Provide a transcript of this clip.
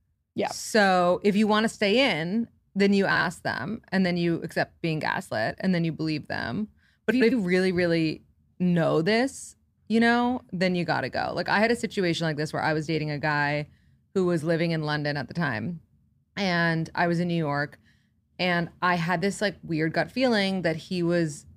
Yeah. So if you want to stay in, then you ask them, and then you accept being gaslit, and then you believe them. But if you really, really know this, you know, then you gotta go. Like I had a situation like this where I was dating a guy who was living in London at the time, and I was in New York and I had this like weird gut feeling that he was